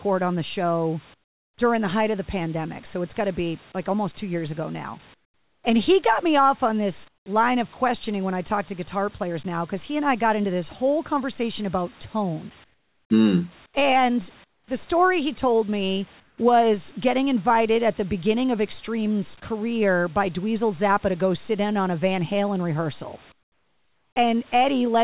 on the show during the height of the pandemic. So it's got to be like almost two years ago now. And he got me off on this line of questioning when I talk to guitar players now, because he and I got into this whole conversation about tone. Mm. And the story he told me was getting invited at the beginning of Extreme's career by Dweezil Zappa to go sit in on a Van Halen rehearsal. And Eddie let